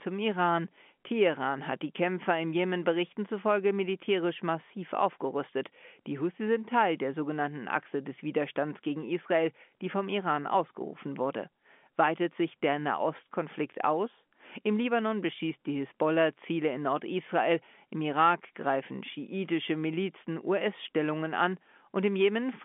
zum Iran. Teheran hat die Kämpfer im Jemen Berichten zufolge militärisch massiv aufgerüstet. Die Houthi sind Teil der sogenannten Achse des Widerstands gegen Israel, die vom Iran ausgerufen wurde. Weitet sich der Nahostkonflikt aus? Im Libanon beschießt die Hisbollah Ziele in Nordisrael, im Irak greifen schiitische Milizen US-Stellungen an und im Jemen